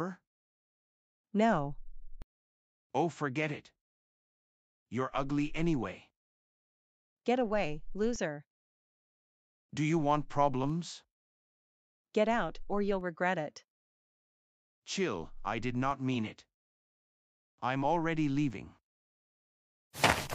No. Oh, forget it. You're ugly anyway. Get away, loser. Do you want problems? Get out, or you'll regret it. Chill, I did not mean it. I'm already leaving.